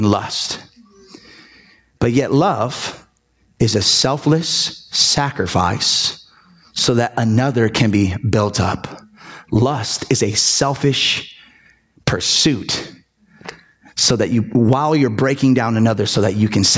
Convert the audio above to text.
and lust. But yet, love is a selfless sacrifice so that another can be built up. Lust is a selfish pursuit so that you, while you're breaking down another, so that you can